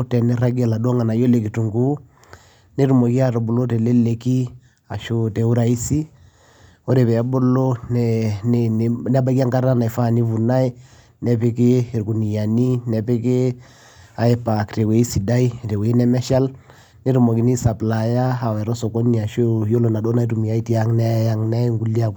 inganayio teleleki oree peyiee ebulu nebaikii enkata naivunai nepiki eweujii sidai peyiee eyeai osokoni neyai inkulie